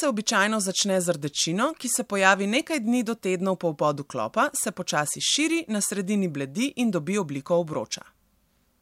se običajno začne z rdečino, ki se pojavi nekaj dni do tednov po vbodu klopa, se počasi širi, na sredini bledi in dobi obliko obroča.